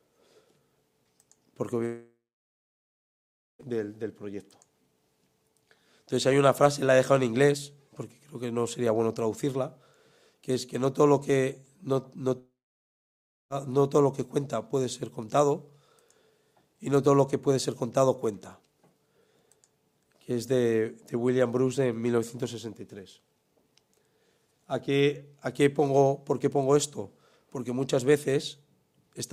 Porque obviamente del, proyecto. Entonces hay una frase, la he dejado en inglés, porque creo que no sería bueno traducirla, que es que no todo lo que, no contado, no todo lo que cuenta puede ser contado, y no todo lo que puede ser contado cuenta, que es de, William Bruce en 1963. ¿A qué, a qué pongo, ¿Por qué pongo esto? Porque muchas veces estamos